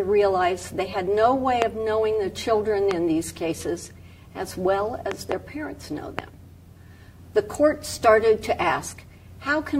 realize they had no way of knowing the children in these cases as well as their parents know them the court started to ask, how can